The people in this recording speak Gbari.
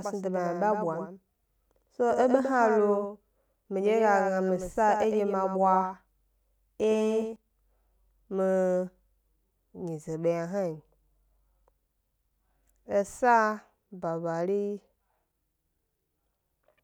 kpa si de ba yna ba bwa m, so e be hna lo, midye ga gna mi sa eɗye ma bwa e mi nyize be yna hna n. E sa babari,